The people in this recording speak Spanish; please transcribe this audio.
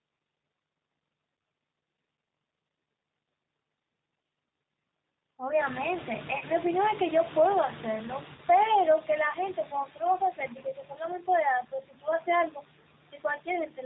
Obviamente, eh, mi opinión es que yo puedo hacerlo, pero que la gente, cuando tú lo vas a hacer, dice que son las más empoderadas, pero si tú haces algo, si cualquier gente